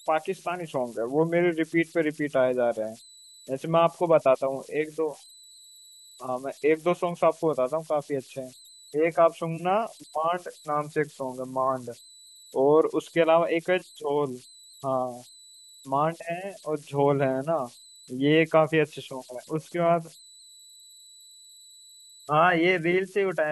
Pakistani song है वो मेरे रिपीट पे रिपीट आए जा रहे हैं जैसे मैं आपको बताता हूँ एक दो हाँ मैं एक दो सॉन्ग्स आपको बताता हूँ काफी अच्छे हैं एक आप सुनना मांड नाम से एक सॉन्ग है मांड और उसके अलावा एक है झोल हाँ मांड है और झोल है ना ये काफी अच्छे सॉन्ग है उसके बाद हाँ ये रील से ही उठाया